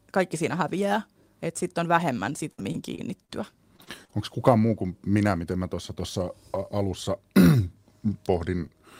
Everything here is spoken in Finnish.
kaikki siinä häviää. Että sitten on vähemmän sitä, mihin kiinnittyä. Onko kukaan muu kuin minä, miten mä tuossa tossa alussa pohdin